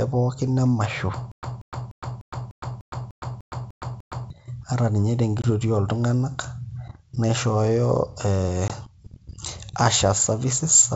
pookin emasho ata ninye tenkitotio oltung'anak naishooyo ee ushers services